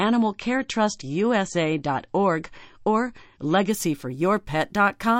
animalcaretrustusa.org or legacyforyourpet.com.